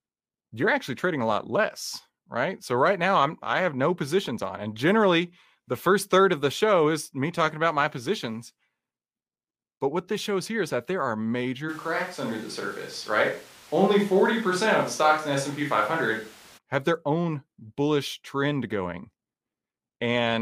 you're actually trading a lot less, right? So right now I'm I have no positions on, and generally the first third of the show is me talking about my positions. But what this shows here is that there are major cracks under the surface, right? Only 40% of the stocks in S&P 500 have their own bullish trend going. And